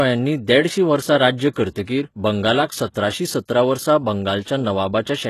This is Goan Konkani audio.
देडशीं वर्सां राज्य करतकीर बंगालाक सतराशीं सतरा वर्सा बंगालच्या नवाबाच्या